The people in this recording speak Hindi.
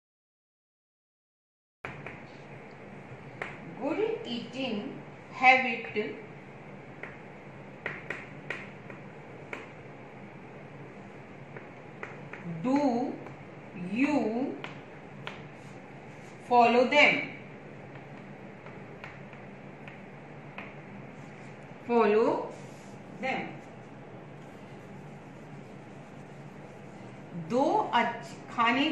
follow them follow them दो अच्छी खाने